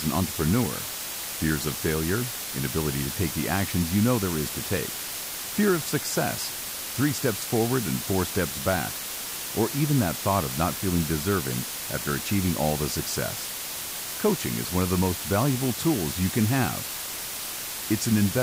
an entrepreneur fears of failure, inability to take the actions you know there is to take, fear of success, three steps forward and four steps back, or even that thought of not feeling deserving after achieving all the success. Coaching is one of the most valuable tools you can have. It's an